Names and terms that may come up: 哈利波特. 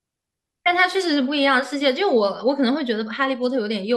但它确实是不一样的世界。就我，我可能会觉得《哈利波特》有点幼